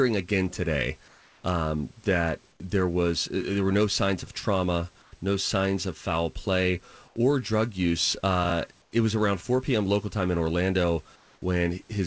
again today um, that there was uh, there were no signs of trauma, no signs of foul play or drug use. Uh, it was around 4 p.m. local time in Orlando when his